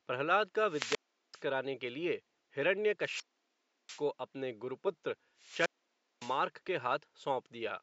प्रह्लाद का कराने के लिए, हिरण्य अपने गुरुपुत्र, मार्क के हाथ सौंप दिया